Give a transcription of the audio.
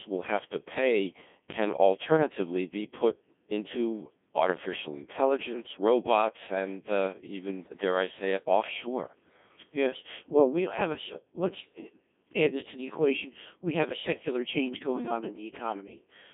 will have to pay can alternatively be put into artificial intelligence, robots, and uh, even dare I say it, offshore. Yes. Well, we have a let's add this to the equation, we have a secular change going on in the economy